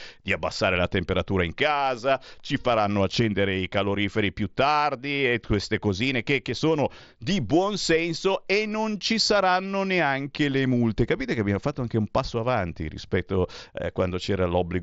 di abbassare la temperatura in casa, ci faranno accendere i caloriferi più tardi e queste cosine che, che sono di buon senso e non ci saranno neanche le multe. Capite che abbiamo fatto anche un passo avanti rispetto a eh, quando c'era l'obbligo